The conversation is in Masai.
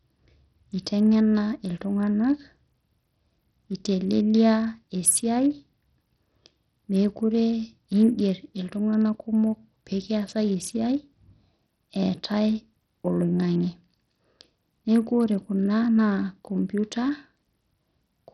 itengena ltunganak itelelia esiai mekute ingel ltunganak kumok pekiasaki esiai eetae oloingangi neaku ore kuna na nkomputa